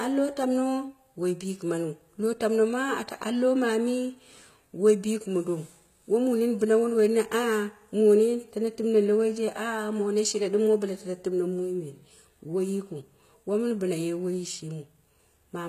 al lowo tamno woi bikɨmaniu. Lowo tamn ma ata al lowo maami woi biki mondou wi mu nini bina wunduwoi niniu angha moone tana tɨm ne lowoije, angha moi shiru ɗɨm tatta tɨmne mui me, woi yikiu, woi mɨn bina ye woyi shimiu, mamu